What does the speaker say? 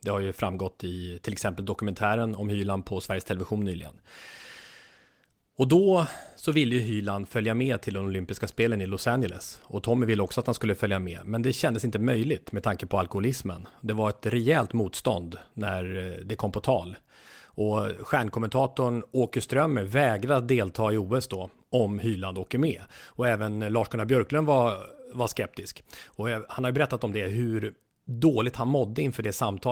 Det har ju framgått i till exempel dokumentären om Hyland på Sveriges Television nyligen. Och då så ville ju Hyland följa med till de olympiska spelen i Los Angeles. Och Tommy ville också att han skulle följa med, men det kändes inte möjligt med tanke på alkoholismen. Det var ett rejält motstånd när eh, det kom på tal. Och stjärnkommentatorn Åke Strömmer vägrade delta i OS då, om Hyland åker med. Och även Lars-Gunnar Björklund var var skeptisk. Och han har ju berättat om det, hur dåligt han mådde inför det samtalet